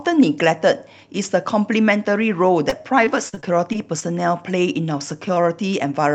often neglected is the complementary role that private security personnel play in our security